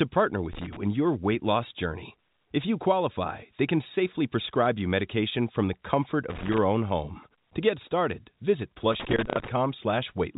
to partner with you in your weight loss journey. If you qualify, they can safely prescribe you medication from the comfort of your own home. To get started, visit plushcare.com slash weight